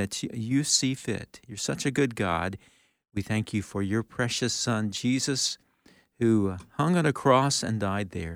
that you see fit. You're such a good God. We thank you for your precious Son, Jesus, who hung on a cross and died there